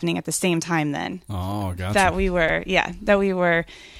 at the same time then. Oh, gotcha. That we were, yeah, that we were